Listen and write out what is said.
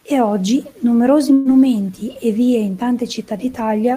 E oggi numerosi monumenti e vie in tante città d'Italia